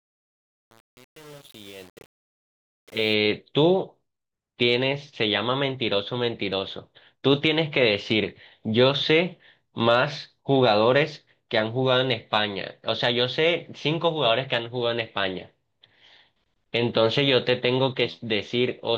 consiste en lo siguiente. Eh, tú tienes, se llama mentiroso, mentiroso. Tú tienes que decir, yo sé más jugadores que han jugado en España. O sea, yo sé cinco jugadores que han jugado en España. Entonces yo te tengo que decir, o